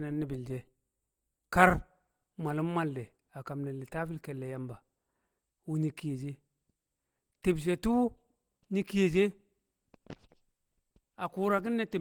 na ni̱bi̱l she̱ kar wmalum wmalde̱ a kam litafin ke̱lle̱ yamba wu̱ nyi̱ ki̱ye̱ she̱. ti̱bshe̱te̱ tu̱ nyi̱ ki̱ye̱ she̱, a ku̱ra ki̱n ne̱ ti̱b